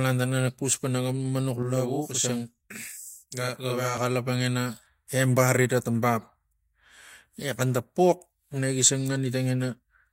malan tana nak xus pana ga manmanux lavu xisang ga- ga gavexa xalapang ina embari tang bap. E xantang pox negi se ngani tangina